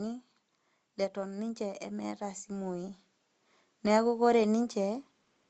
naata ninche meetae isimui neaku kore ninche